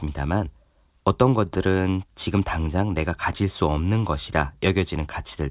어떤 것들은 지금 당장 내가 가질 수 없는 것이라 여겨지는 가치들도